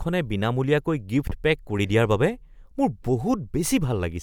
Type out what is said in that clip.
বিনামূলীয়াকৈ gift pack কৰি দিয়াৰ বাবে মোৰ বহুত বেছি ভাল